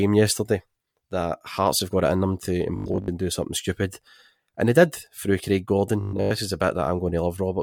game yesterday that Hearts have got it in them to implode and do something stupid. And they did through Craig Gordon. Now, this is a bit that I'm going to love, Robert,